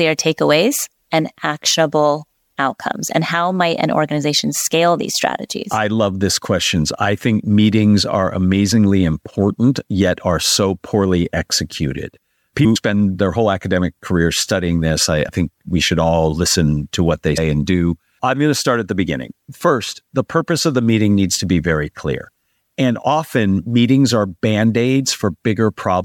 takeaways and actionable outcomes? And how might an organization scale these strategies? I love this questions. I think meetings are amazingly important, yet are so poorly executed. who spend their whole academic career studying this, I think we should all listen to what they say and do I'm going to start at the beginning. First, the purpose of the meeting needs to be very clear. And often meetings are band aids for bigger problems